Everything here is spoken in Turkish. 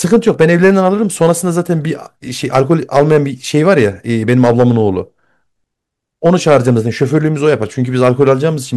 Sıkıntı yok. Ben evlerinden alırım. Sonrasında zaten bir şey alkol almayan bir şey var ya. e, Benim ablamın oğlu. Onu çağıracağımız ne? Şoförlüğümüzü o yapar. Çünkü biz alkol alacağımız için